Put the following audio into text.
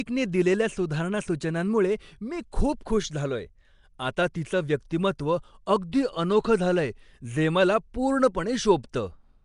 दिलेल्या सुधारणा सूचनांमुळे मी खूप खुश झालोय. आता तिचं व्यक्तिमत्व अगदी अनोखं झालंय जे मला पूर्णपणे शोभतं.